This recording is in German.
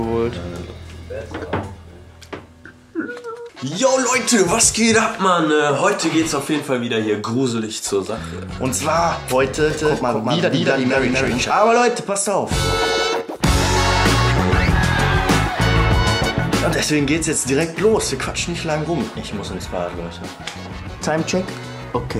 geholt. Ja, Yo Leute, was geht ab, Mann? Äh, heute geht's auf jeden Fall wieder hier gruselig zur Sache. Und zwar heute kommt mal wieder die Bloody Mary Challenge. Aber Leute, passt auf! Und deswegen geht's jetzt direkt los. Wir quatschen nicht lang rum. Ich muss ins Bad, Leute. Timecheck? Okay.